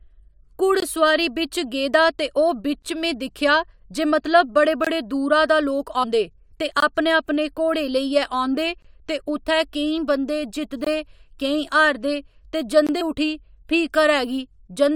घुड़सोआरी बिच्च गेदा ते ओह् बिच्च में दिक्खेआ जे मतलब बड़े बड़े दूरा दा लोक औंदे ते अपने अपने घोड़े लेइयै औंदे ते उत्थै केईं बंदे जित्तदे केईं हारदे ते जंदे उठी फ्ही घरै गी जंदे